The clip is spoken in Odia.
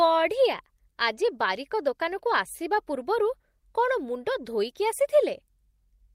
ବଢ଼ିଆ! ଆଜି ବାରିକ ଦୋକାନକୁ ଆସିବା ପୂର୍ବରୁ କ'ଣ ମୁଣ୍ଡ ଧୋଇକି ଆସିଥିଲେ?